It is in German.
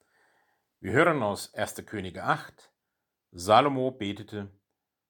Wir hören aus 1. Könige 8. Salomo betete: